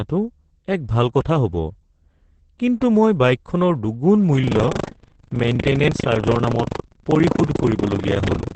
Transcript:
এক ভাল কথা হ’ব কিন্তু মই বাইকখনৰ দুগুণ মূল্য মেইন্টেনেঞ্চ চাৰ্জৰ নামত পৰিশোধ কৰিবলগীয়া হ’ল।